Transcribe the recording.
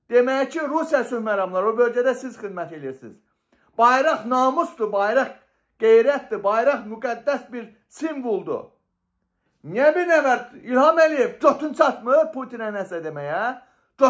deməyə ki, Rusiya sönməramlar o bölgədə siz xidmət edirsiniz. Bayraq namusdur, bayraq qeyrətdir, bayraq müqəddəs bir simvoldur. Niyə bir nəvər İlham Əliyev götün çatmır Putinə nəsə deməyə?